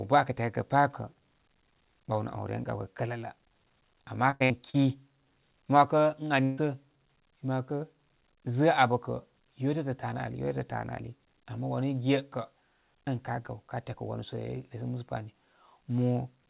gawbə akə tyakəgə pa'kəa. Bawnə aw ren gawkə' kə'lələ'. Ama a'kən ki, mautrn wakə' ən ami sə', mə 'wakə zə'ə' a abə kə yolətə, tanə ali, yotətə' ta nə ali. Ama wanu i ge kə' ən ka' gaw ka' tyakə wanūū. sə re ye re sogə musə pa ani. Mo